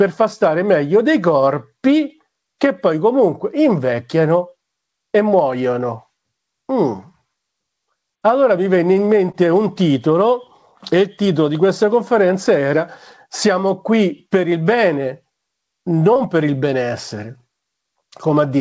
per far stare meglio dei corpi che poi comunque invecchiano e muoiono. Mm. Allora mi venne in mente un titolo e il titolo di questa conferenza era Siamo qui per il bene, non per il benessere. Come a